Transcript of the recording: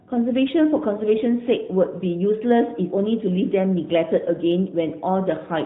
conservation for conservation's sake would be useless if only to leave them neglected again when all the hypes